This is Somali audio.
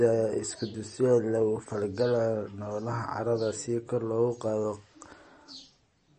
daaya isku-dhisyo la falgala noolaha carrada si kor loogu qaado